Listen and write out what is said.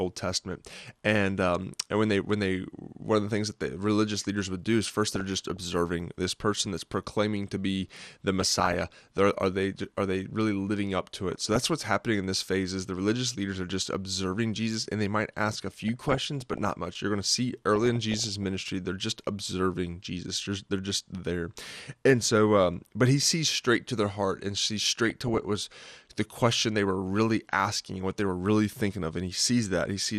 Old Testament. And, um, and when they, when they, one of the things that the religious leaders would do is first they're just observing this person that's proclaiming to be the Messiah Messiah? Are they are they really living up to it? So that's what's happening in this phase is the religious leaders are just observing Jesus and they might ask a few questions, but not much. You're going to see early in Jesus' ministry, they're just observing Jesus. They're just there. And so, um, but he sees straight to their heart and sees straight to what was the question they were really asking, what they were really thinking of. And he sees that. He sees